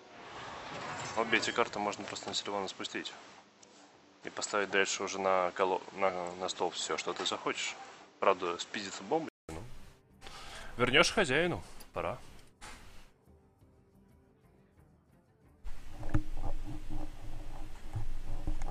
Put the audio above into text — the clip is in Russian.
Обе эти карты можно просто на Сильвана спустить. И поставить дальше уже на, коло... на, на стол все, что ты захочешь. Правда, спиздится бомбочка, но... Вернешь хозяину. Пора.